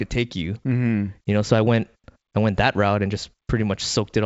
could take you. Mm-hmm. You know, so I went I went that route and just pretty much soaked it